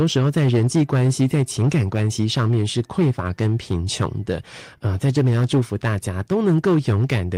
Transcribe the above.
时候在人际关系、在情感关系上面是匮乏跟贫穷的。啊，在这边要祝福大家都能够勇敢的